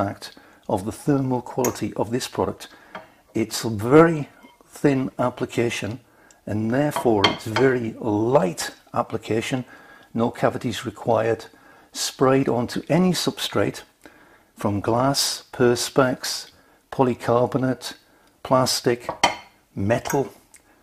impact of the thermal quality of this product. It's a very thin application and therefore it's very light application, no cavities required, sprayed onto any substrate from glass, perspex, polycarbonate, plastic, metal,